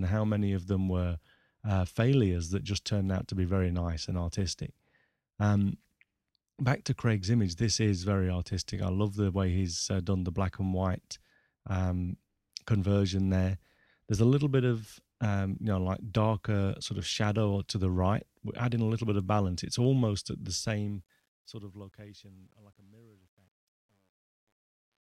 how many of them were uh, failures that just turned out to be very nice and artistic. Um, back to Craig's image, this is very artistic. I love the way he's uh, done the black and white um, conversion there. There's a little bit of um, you know like darker sort of shadow to the right. We're adding a little bit of balance. It's almost at the same sort of location, uh, like a mirrored effect. Uh, you know, the